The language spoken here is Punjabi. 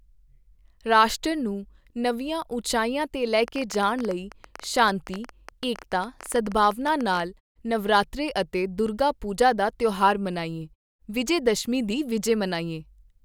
ਰਾਸ਼ਟਰ ਨੂੰ ਨਵੀਆਂ ਉਚਾਈਆਂ ਤੇ ਲੈ ਕੇ ਜਾਣ ਲਈ ਸ਼ਾਂਤੀ, ਏਕਤਾ, ਸਦਭਾਵਨਾ ਨਾਲ ਨਵਰਾਤ੍ਰੇ ਅਤੇ ਦੁਰਗਾ ਪੂਜਾ ਦਾ ਤਿਓਹਾਰ ਮਨਾਈਏ, ਵਿਜੈਦਸ਼ਮੀ ਦੀ ਵਿਜੈ ਮਨਾਈਏ।